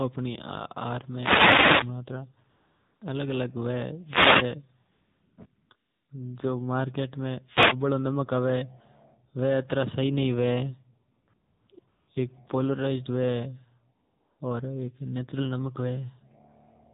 अपने आहार में नमक री मात्रा अलग-अलग हवे जियू मार्केट में अबलो नमक आवे वे अत्र सही नीं हवे। एक पॉलोराइज्ड और एक नैचुरल नमक हवे